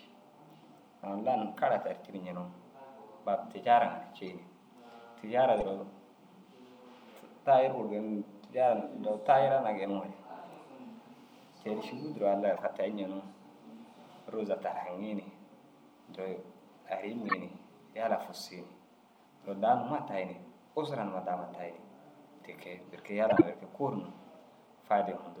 Aŋ lanum kara tar cir ñenoo bab tijaara ŋa ni cii, tijaara duro taajir buru geeniŋ tijaara duro taajira naa geeniŋoore teri šîguu duro Allai fatayi ñenoo rôza tar haŋii ni duro arii muwii ni yala fusii ni duro daa numa tayii ni usura numa daa huma tayii ni. Te kee berke yala naa berke kuu ni fayide hundu